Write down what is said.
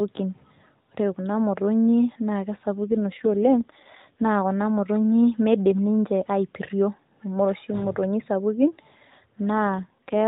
sapukin. Ore kuna motonyik na kesapukin oshi oleng, naa kuna motonyi meidim ninche aipirrio. Amu ore oshi imotonyik sapukin, naa